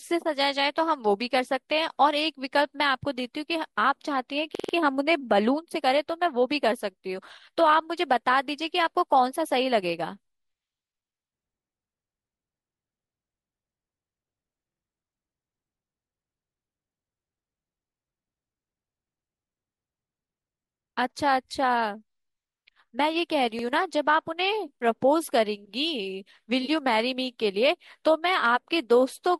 से सजाया जाए तो हम वो भी कर सकते हैं और एक विकल्प मैं आपको देती हूँ कि आप चाहती हैं कि हम उन्हें बलून से करें तो मैं वो भी कर सकती हूँ तो आप मुझे बता दीजिए कि आपको कौन सा सही लगेगा अच्छा अच्छा मैं ये कह रही हूँ ना जब आप उन्हें प्रपोज करेंगी विल यू मैरी मी के लिए तो मैं आपके दोस्तों